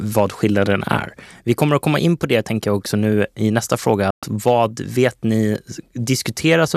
vad skillnaden är. Vi kommer att komma in på det tänker jag också nu i nästa fråga. vad vet ni diskuteras